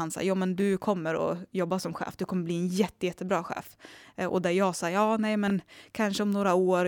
han sa, ja men du kommer att jobba som chef, du kommer bli en jätte, jättebra chef. och där jag sa, ja nej men kanske om några år,